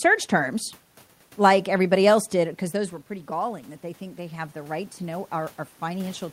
search terms, like everybody else did, because those were pretty galling that they think they have the right to know our, our financial